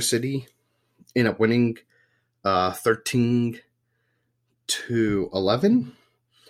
City ended up winning uh, 13 to 11.